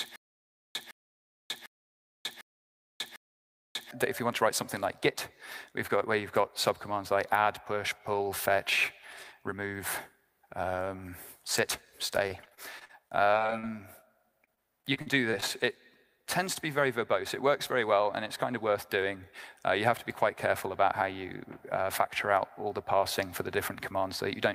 that if you want to write something like git, we've got where you've got subcommands like add, push, pull, fetch, remove, um, sit, stay. Um, you can do this. It tends to be very verbose. It works very well, and it's kind of worth doing. Uh, you have to be quite careful about how you uh, factor out all the parsing for the different commands so that you don't